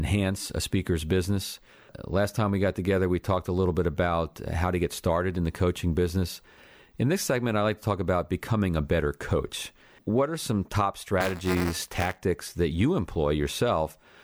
enhance a speaker's business. Last time we got together, we talked a little bit about how to get started in the coaching business. In this segment, I like to talk about becoming a better coach. What are some top strategies, tactics that you employ yourself